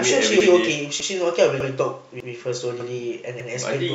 sure she okay if she not okay I will talk with her slowly and explain to